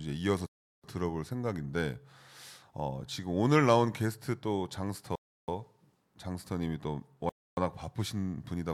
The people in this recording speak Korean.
이제 이어서 들어볼 생각인데 어, 지금 오늘 나온 게스트 또 장스터 장스터님이 또 워낙 바쁘신 분이다